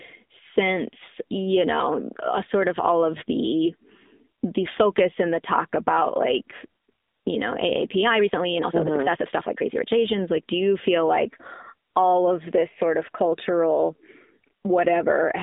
since, you know, a sort of all of the the focus and the talk about like you know AAPI recently and also mm-hmm. the success of stuff like Crazy Rich Asians like do you feel like all of this sort of cultural whatever